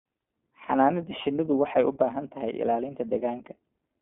Xannaanada shinnidu waxay u baahan tahay ilaalinta deegaanka.